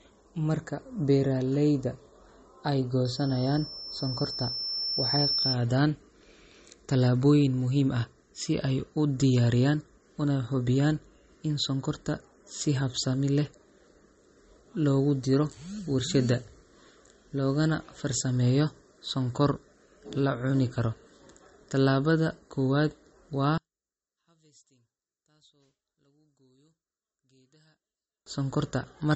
Marka beeralayda ay goosanayaan sonkorta, waxay qaadaan tallaabooyin muhiim ah si ay u diyaariyaan una hubiyaan in sonkorta si habsami leh loogu diro warshadda, loogana farsameeyo sonkor la cuni karo. Tallaabada koowaad waa harvesting, taasoo lagu gooyo geedaha sonkorta